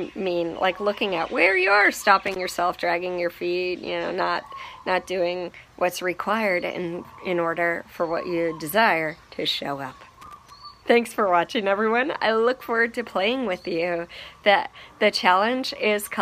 mean like looking at where you are, stopping yourself, dragging your feet, you know, not not doing what's required in, in order for what you desire to show up. Thanks for watching, everyone. I look forward to playing with you. The, the challenge is